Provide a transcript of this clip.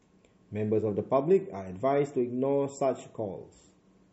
members of the public are advised to ignore such calls